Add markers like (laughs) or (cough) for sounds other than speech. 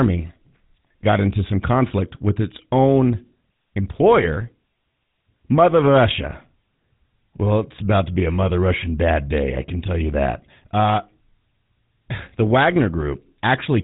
army got into some conflict with its own employer, Mother Russia. Well, it's about to be a Mother Russian bad day, I can tell you that. Uh, (laughs) the Wagner Group actually